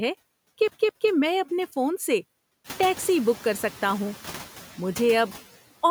ہے کہ میں اپنے فون سے ٹیکسی بک کر سکتا ہوں۔ مجھے اب